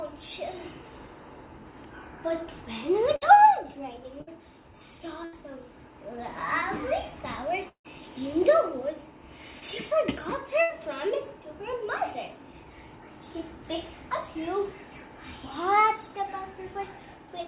chill. But when Little Red Riding promised to her mother. She picked a few, watched the butterfly flit